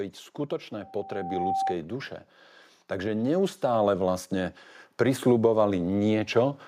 skutočné potreby ľudskej duše. Takže neustále vlastne prislubovali niečo,